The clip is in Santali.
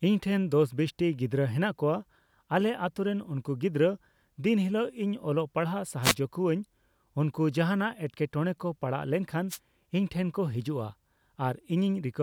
ᱤᱧ ᱴᱷᱮᱱ ᱫᱚᱥ ᱵᱤᱥᱴᱤ ᱜᱤᱫᱽᱨᱟᱹ ᱦᱮᱱᱟᱜ ᱠᱚᱣᱟ ᱟᱞᱮ ᱟᱛᱳ ᱨᱮᱱ ᱩᱱᱠᱩ ᱜᱤᱫᱽᱲᱨᱟᱹ ᱫᱤᱱ ᱦᱤᱞᱳᱜ ᱤᱧ ᱚᱞᱚᱜ ᱯᱟᱲᱦᱟᱜ ᱥᱟᱦᱟᱡᱽᱡᱳ ᱠᱚᱣᱟᱹᱧ ᱩᱱᱠᱩ ᱡᱟᱦᱟᱸᱱᱟᱜ ᱮᱴᱠᱮ ᱴᱚᱬᱮ ᱠᱚ ᱯᱟᱲᱟᱣ ᱞᱮᱱᱠᱷᱟᱱ ᱤᱧ ᱴᱷᱮᱱ ᱠᱚ ᱦᱤᱡᱩᱜᱼᱟ ᱾ᱟᱨ ᱤᱧᱤᱧ ᱨᱤᱠᱟᱹ